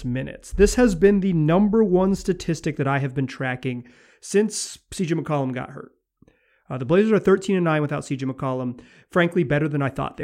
minutes. This has been the number one statistic that I have been tracking since CJ McCollum got hurt. Uh, the Blazers are 13 and 9 without CJ McCollum. Frankly, better than I thought they